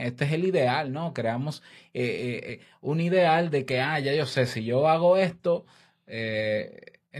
Este es el ideal, ¿no? Creamos eh, un ideal de que, ah, ya yo sé, si yo hago esto,